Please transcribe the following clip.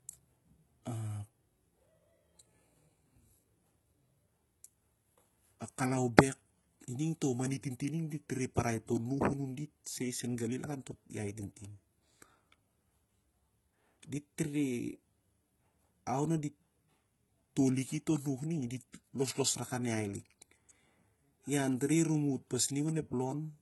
kalaubek isen toh manin tintin dit ani si gali lakan toh iahi tintin. Dit re woki to nuh ning, ian tari rumut pas ring onep long.